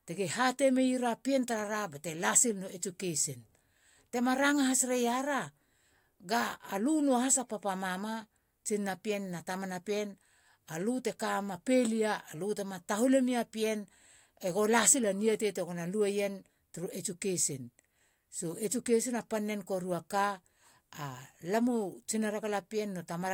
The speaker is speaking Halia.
Tigi hatei meiara pien tara ra. bante lasilenu education. tema ranga hasriara ga alu nuahas a papa mama. tsinana pien no tamana pien alu te kamema pelia. lu tema tahule mia pien e go lasili a niatei gona luemen turu skul so education a pan nen koru a ka. Alam u tsinara galapien nu tamara